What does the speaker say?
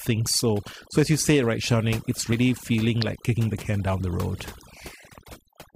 think so. So as you say, right, Shanning, it's really feeling like kicking the can down the road